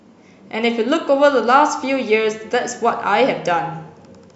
and if you look over the last few years that's what I have done